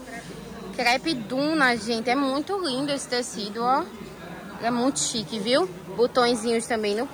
Crepe Duna, gente. É muito lindo esse tecido, ó. É muito chique, viu? botõezinhos também no